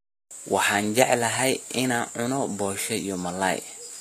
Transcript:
waxan jeclahay inan cuno boshaa iyo malaay.